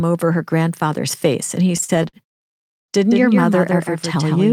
over her grandfather's face, and he said, Didn't your mother ever tell you?